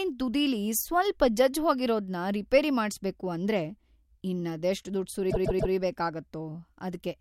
ತುದಿಲಿ ಸ್ವಲ್ಪ ಜಜ್ಜ್‌ ಹೋಗಿರೋದ್ನ ರಿಪೇರಿ ಮಾಡ್ಸ್ಬೇಕು ಅಂದ್ರೆ ಇನ್ನದೆಷ್ಟ್‌ ದುಡ್ಡ್‌ ಸುರಿಬೇಕಾಗತ್ತೋ ಅದ್ಕೆ